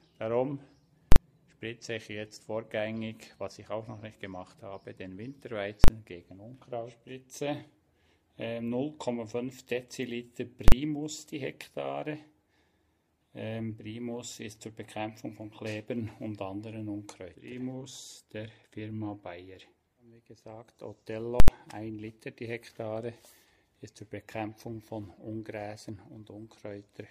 Darum spritze ich jetzt vorgängig, was ich auch noch nicht gemacht habe, den Winterweizen gegen Unkrautspritze. 0,5 ähm, Deziliter Primus die Hektare. Ähm, Primus ist zur Bekämpfung von Kleben und anderen Unkräutern. Primus der Firma Bayer. Wie gesagt, Otello 1 Liter die Hektare ist zur Bekämpfung von Ungräsern und Unkräutern